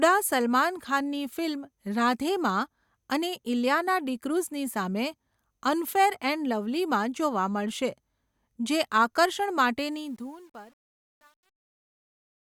હુડા સલમાન ખાનની ફિલ્મ 'રાધે'માં અને ઇલિયાના ડીક્રૂઝની સામે 'અનફેયર એન્ડ લવલી'માં જોવા મળશે જે આકર્ષણ માટેની ધૂન પર સામાજિક વ્યંગ્ય